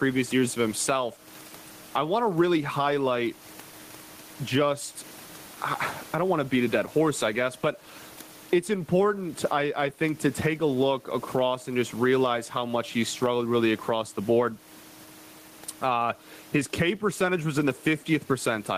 previous years of himself. I want to really highlight just I don't want to beat a dead horse, I guess, but it's important, I, I think, to take a look across and just realize how much he struggled really across the board. Uh, his K percentage was in the 50th percentile.